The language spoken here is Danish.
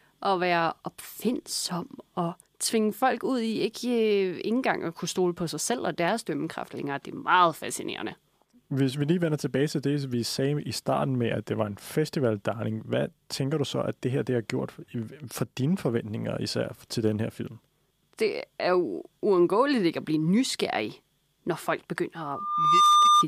at være opfindsom og tvinge folk ud i ikke, øh, ikke engang at kunne stole på sig selv og deres dømmekraft længere. Det er meget fascinerende. Hvis vi lige vender tilbage til det, vi sagde i starten med, at det var en festival, darling. Hvad tænker du så, at det her det har gjort for dine forventninger især til den her film? det er jo uundgåeligt ikke at blive nysgerrig, når folk begynder at viske